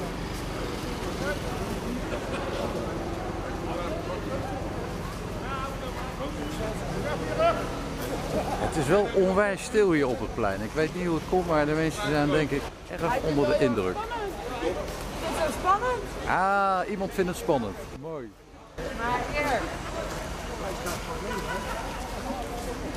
het is wel onwijs stil hier op het plein. Ik weet niet hoe het komt, maar de mensen zijn denk ik erg onder de indruk. Is het spannend? Ah, iemand vindt het spannend. Mooi. Maar